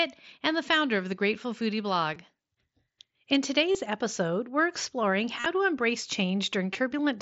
and the founder of the Grateful Foodie blog. In today's episode, we're exploring how to embrace change during turbulent